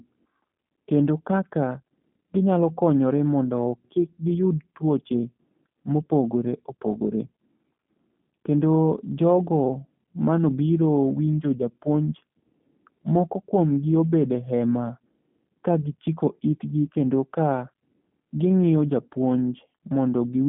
kendo kaka ginyalo konyore mondo kik giyud tuoche mopogore opogore. Kendo jogo manobiro winjo japuonj, moko kuomgi obedo e hema ka gichiko itgi kendo ka ging'iyo japuonj mondo giwinj